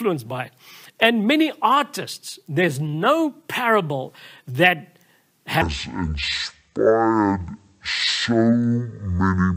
influenced by it. And many artists, there's no parable that has inspired so many